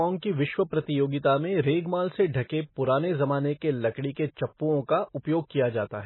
पोंग की विश्व प्रतियोगिता में रेगमाल से ढके पुराने ज़माने के लकड़ी के चप्पूओं का उपयोग किया जाता